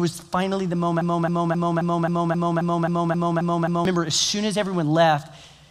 was finally the moment remember as soon as everyone left,